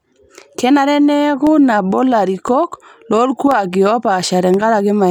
Kenare neeku nabo larikok loolkuaaki oopasha tenkaraki